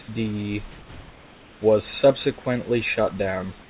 "Ellesdee", was subsequently shut down.